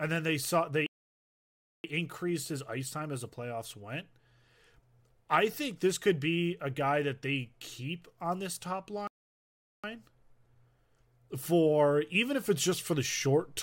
and then they saw they increased his ice time as the playoffs went. I think this could be a guy that they keep on this top line for even if it's just for the short